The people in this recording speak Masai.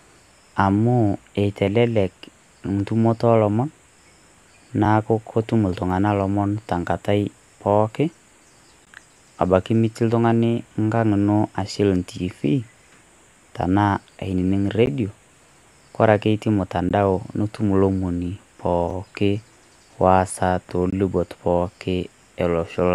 amu eitelelek entumoto oolomon, neaku ketum iltung'anak ilomon tenkata pooki, ebaki nitii oltung'ani Engang' ino enaa entiifii enaa ainining' rredio, ore ake etii mutandao nitum kulo omon enkolong'i look wesaa pooki tolubot ele osho